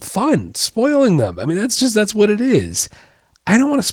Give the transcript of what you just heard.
fun, spoiling them. I mean, that's just, that's what it is. I don't want to